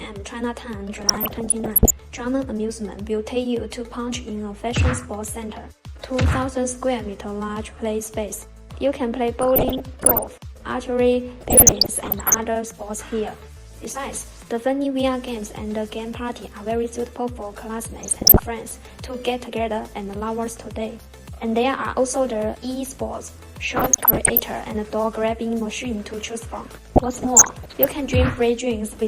China time, July 29, JAMMA Amusement will take you to Punch in a fashion sports center. 2,000 square meter large play space. You can play bowling, golf, archery, billiards and other sports here. Besides, the funny VR games and the game party are very suitable for classmates and friends to get together and lovers today. And there are also the e-sports, creator, and doll-grabbing machine to choose from. What's more, you can drink free drinks